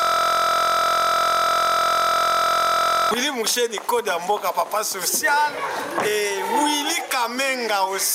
willi musheni kode ya mboka papa social e willi kamenga aussi